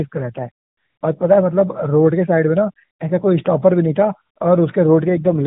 risk रहता है और पता है मतलब रोड के साइड में ना ऐसा कोई स्टॉपर भी नहीं था और उसके रोड के एकदम